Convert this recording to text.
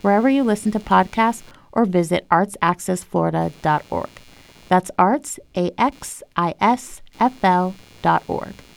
wherever you listen to podcasts or visit artsaxisflorida.org. That's arts, A-X-I-S-F-L dot org.